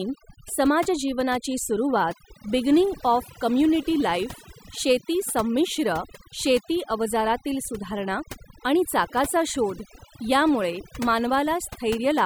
समाजजीवनाची सुरवात beginning of community life शेती संमिश्र शेती अवजारातील सुधारणा आणि चाकाचा शोध यामुळे मानवाला स्थैर्य